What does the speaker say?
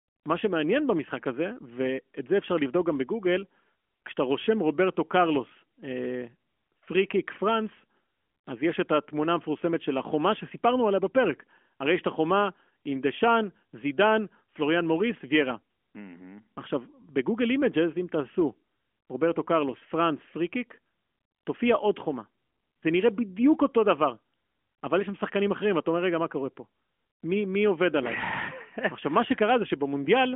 מה שמעניין במשחק הזה, ואת זה אפשר לבדוק גם בגוגל, כשאתה רושם רוברטו קרלוס, אה, פרי קיק פרנס, אז יש את התמונה המפורסמת של החומה שסיפרנו עליה בפרק. הרי יש את החומה עם דשאן, זידן, פלוריאן מוריס, ויירה. Mm-hmm. עכשיו, בגוגל אימג'ז, אם תעשו רוברטו קרלוס, פרנס, פרי קיק, תופיע עוד חומה. זה נראה בדיוק אותו דבר. אבל יש שם שחקנים אחרים, ואתה אומר, רגע, מה קורה פה? מי, מי עובד עליי? עכשיו, מה שקרה זה שבמונדיאל,